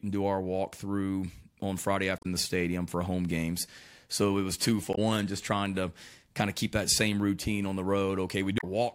and do our walk through on Friday in the stadium for home games. So it was twofold, One, just trying to kind of keep that same routine on the road. Okay, we do